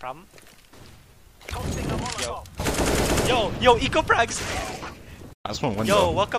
problem. Yo. Yo, yo, eco frags. Last one window. Yo, welcome